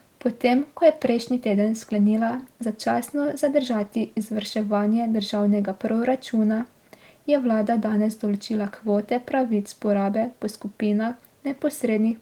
Potem ko je prejšnji teden sklenila začasno zadržati izvrševanje državnega proračuna, je vlada danes določila kvote pravic porabe po skupinah neposrednih